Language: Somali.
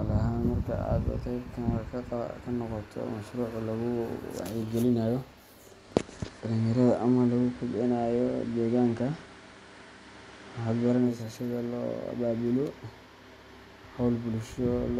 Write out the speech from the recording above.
ahaan, marka aad qeyb ka noqoto mashruuc lagu wacyigelinayo dhalinyarada ama lagu kobcinayo deegaanka, waxaad baranaysaa sida loo abaabulo hawl bulsho,